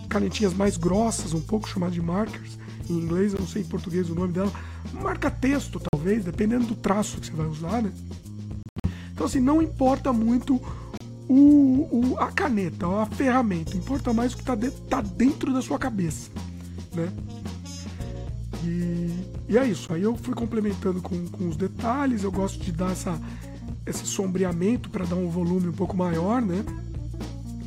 canetinhas mais grossas, um pouco chamadas de markers em inglês, eu não sei em português o nome dela, marca texto talvez, dependendo do traço que você vai usar, né? Então assim, não importa muito o, o a caneta, a ferramenta, importa mais o que está de, tá dentro da sua cabeça, né? E, e, é isso, aí eu fui complementando com, com os detalhes, eu gosto de dar essa, esse sombreamento para dar um volume um pouco maior, né?